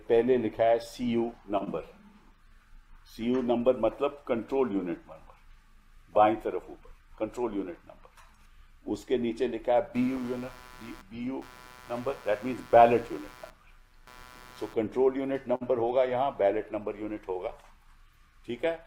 पहले लिखा है C U number U number मतलब कंट्रोल यूनिट नंबर बाई तरफ ऊपर कंट्रोल यूनिट नंबर उसके नीचे लिखा है B U unit B U number that means ballot unit number so control unit number होगा यहाँ बैलेट नंबर यूनिट होगा ठीक है